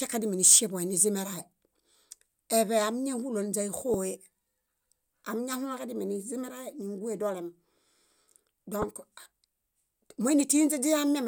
Atiakadime niŝieḃuhe nizimerahe. Eḃe ámiñahuloniźanixoe. Amiñahũlõġadime nizimerae nínguedolem. Dõk móinitinźe źilamimiame